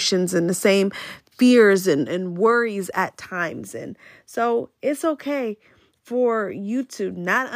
emotions and the same fears and, and worries at times. And so it's okay for you to not